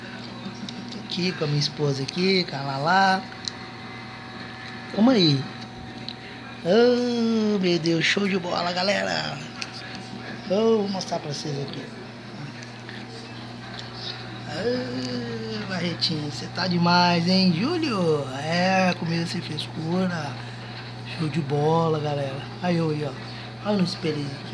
Tô aqui com a minha esposa aqui, cala lá. Lala. Vamos aí. Oh, meu Deus, show de bola, galera. Oh, vou mostrar pra vocês aqui. Oh. Barretinho, você tá demais, hein, Júlio? É, comida sem frescura. Show de bola, galera. Aí eu aí, ó. Olha no espelho